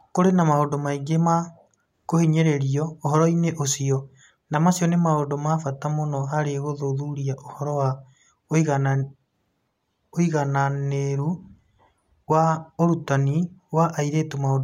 Kũrĩ na maũndũ maingĩ ma kũhinyĩrĩrio ũhoro-inĩ ũcio, na macio nĩ maũndũ ma bata mũno harĩ gũthuthuria ũhoro wa ũigananĩru wa ũrutani wa airĩtu